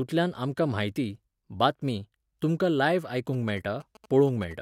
तातुंतल्यान आमकां म्हायती, बातमी, तुमकां लायव्ह आयकूंक मेळटा, पळोवंक मेळटा.